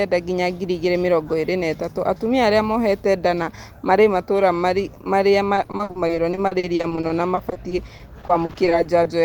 nginya 2023, atumia arĩa mohete nda na marĩ matũra marĩa magũmagĩrwo nĩ malaria mũno nĩ mabatiĩ kwamũkĩra njanjo